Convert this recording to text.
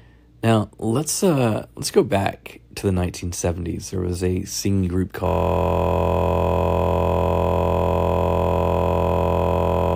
Now, let's uh, let's go back to the 1970s. There was a singing group called song